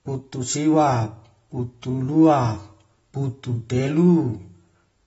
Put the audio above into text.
utusiwa, utulua, pututelu,